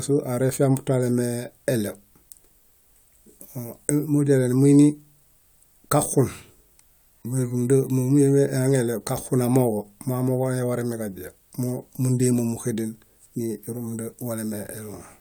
arefiamutoalemeeɭew. Mo mudialenumuini kaxun, mérumunda momuemehaŋeɭew kaxunamooġo, moamooġo awaremiġaźia, móo múndema múxeden nírumunda walemeeluŋa.